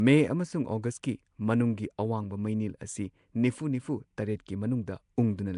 ꯃꯦ ꯑꯃꯁꯨꯡ ꯑꯣꯒꯁꯠꯀꯤ ꯃꯅꯨꯡꯒꯤ ꯑꯋꯥꯡꯕ ꯃꯩꯅꯤꯜ ꯑꯁꯤ ꯅꯤꯐꯨ ꯅꯤꯐꯨ ꯇꯔꯦꯠꯀꯤ ꯃꯅꯨꯡꯗ ꯎꯪꯗꯨꯅ